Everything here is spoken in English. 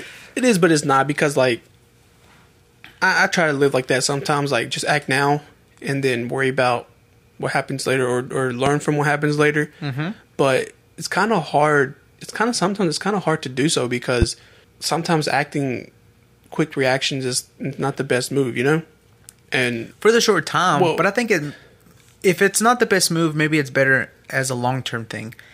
it is, but it's not because like I, I try to live like that sometimes. Like just act now and then worry about what happens later or, or learn from what happens later. Mm-hmm. But it's kind of hard. It's kind of sometimes it's kind of hard to do so because sometimes acting quick reactions is not the best move, you know? And for the short time, well, but I think it, if it's not the best move, maybe it's better as a long term thing.